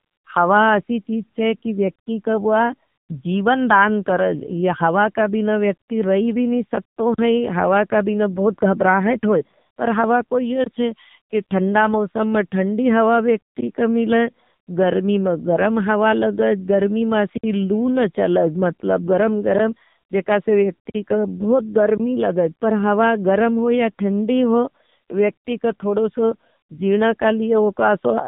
हवा अशी चीज़ है कि व्यक्ति का बहुत जीवन दान करें। हवा का बिना व्यक्ति रही भी नहीं सकतों हैं। हवा का बिना बहुत घब्राहट होईं। पर हवा को यह है कि थंडा मौसम में थंडी हवा व्यक्ति का मिलें। गर्मी में गर्म हवा लगें। गर्मी में लू न चलें। मतलब गर्म गर्म जे कासे व्यक्ति का बहुत गर्मी लगें। पर हवा गर्म हो यह थंडी हो। व्यक्ति का थोड़ो सो जीवन का लिए व्यक्ति का